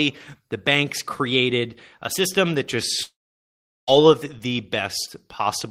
the banks created a system that just all of the best possible